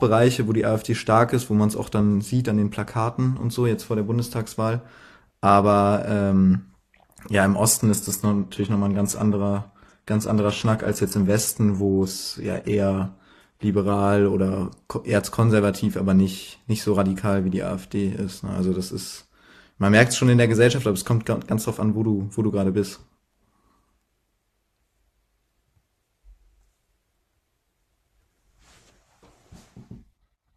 Bereiche, wo die AfD stark ist, wo man es auch dann sieht an den Plakaten und so, jetzt vor der Bundestagswahl. Aber ähm, ja, im Osten ist das noch, natürlich nochmal ein ganz anderer, ganz anderer Schnack als jetzt im Westen, wo es ja eher liberal oder ko- erzkonservativ, aber nicht, nicht so radikal wie die AfD ist. Ne? Also das ist, man merkt es schon in der Gesellschaft, aber es kommt ga- ganz drauf an, wo du, wo du gerade bist.